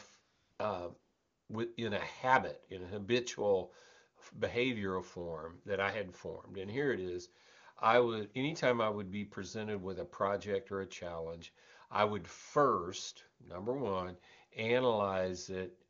uh, with, in a habit, in a habitual behavioral form that I had formed. And here it is. I would, anytime I would be presented with a project or a challenge, I would first, number one, analyze it